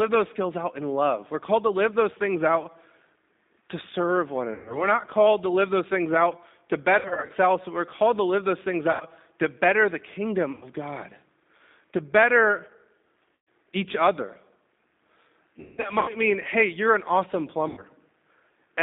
live those skills out in love. We're called to live those things out to serve one not called to live those things out to better ourselves, but we're called to live those things out to better the kingdom of God, to better each other. Now, that might mean, hey, you're an awesome plumber,